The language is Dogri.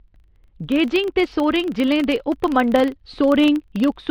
गेजिंग ते सोरेंग जि'ले दे उप मंडल सोरेंग, युकसोम,